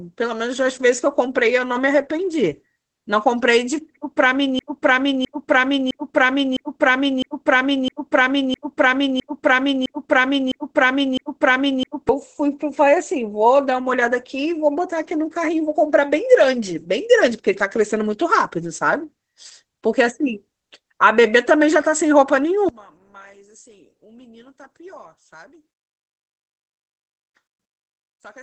Pelo menos as vezes que eu comprei, eu não me arrependi. Não comprei de para menino eu fui pro- falei assim, vou dar uma olhada aqui, e vou botar aqui no carrinho, vou comprar bem grande, bem grande, porque ele tá crescendo muito rápido, sabe? Porque assim, a bebê também já tá sem roupa nenhuma, mas assim, o menino tá pior, sabe? Só que